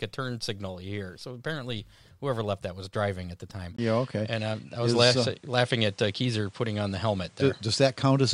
a turn signal here. So apparently, whoever left that was driving at the time. Yeah, okay. And um, I was Is, laugh- uh, laughing at uh, Keezer putting on the helmet there. does that count as